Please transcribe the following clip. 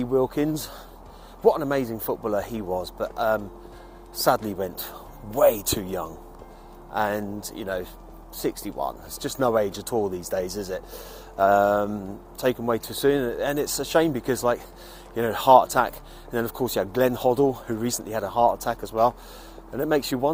Wilkins. What an amazing footballer he was, but um, sadly went way too young. And, you know, 61. It's just no age at all these days, is it? Um, taken way too soon. And it's a shame because, like, you know, heart attack. And then, of course, you had Glenn Hoddle, who recently had a heart attack as well. And it makes you wonder,